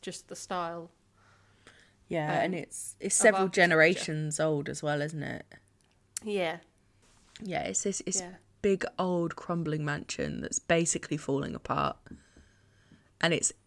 just the style. Yeah, um, and it's it's several generations old as well, isn't it? Yeah. Yeah, it's this it's yeah. big old crumbling mansion that's basically falling apart. And it's